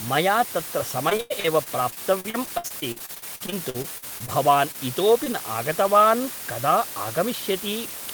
मया तत्र समये एव प्राप्तव्यम् अस्ति किन्तु भवान् इतोऽपि न आगतवान् कदा आगमिष्यति